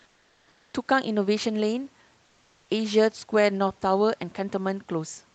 Tukang Innovation Lane Asia Square North Tower and Cantonment Close